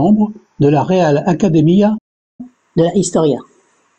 membre de la Real Academia de la Historia.